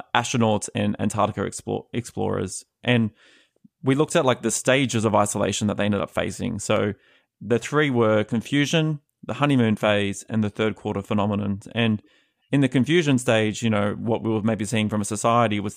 astronauts and Antarctica explore- explorers, and we looked at like the stages of isolation that they ended up facing. So the three were confusion, the honeymoon phase and the third quarter phenomenon. And in the confusion stage, you know, what we were maybe seeing from a society was